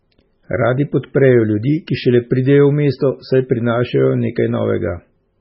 Radi podprejo ljudi, ki šele pridejo v mesto, saj prinašajo nekaj novega.